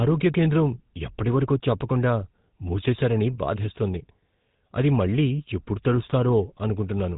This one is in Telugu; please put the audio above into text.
ఆరోగ్య కేంద్రం ఎప్పటివరకో చెప్పకుండా మూసేసారని బాధేస్తోంది, అది మళ్లీ ఎప్పుడు తెరుస్తారో అనుకుంటున్నాను.